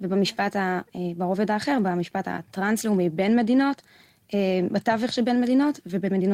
ובמשפט, אה, ברובד האחר, במשפט הטרנס-לאומי בין מדינות, בתווך שבין מדינות ובמדינות